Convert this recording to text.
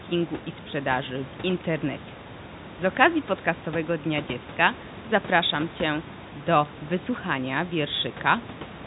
marketingu i sprzedaży w internecie. Z okazji podcastowego Dnia Dziecka zapraszam Cię do wysłuchania wierszyka